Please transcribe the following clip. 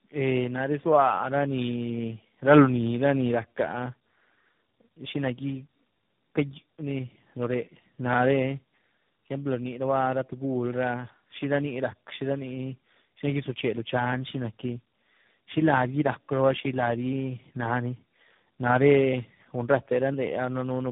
Naré zlua raní, ra loní ni rac´ áh xinac´gí cayúni loóre, nare por ejemplo rniraba tugúl ra xirani rac´, xiraní, xinagi rzuché loóh chan xinac´gí, xí ladygí racw´raba, xí ladygí nani. Nare cun rate ra ndé danënú